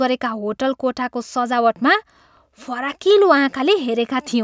गरेका होटल कोठाको सजावटमा फराकिलो आँखाले हेरेका थियौँ।